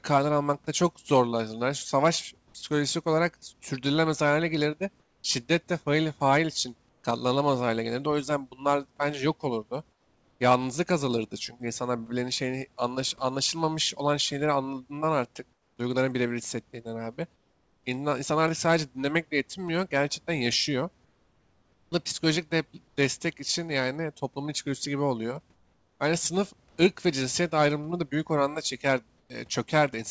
karar almakta çok zorlanırlar. Şu savaş psikolojik olarak sürdürülemez hale gelirdi. Şiddet de fail, fail için katlanamaz hale gelirdi. O yüzden bunlar bence yok olurdu. Yalnızlık azalırdı çünkü insanlar birbirlerinin şeyini anlaş, anlaşılmamış olan şeyleri anladığından artık duygularını birebir hissettiğinden abi. İnsan, insanlar artık sadece dinlemekle yetinmiyor, gerçekten yaşıyor. Bu da psikolojik dep- destek için yani toplumun içgüdüsü gibi oluyor. Yani sınıf, ırk ve cinsiyet ayrımını da büyük oranda çeker, e, çöker de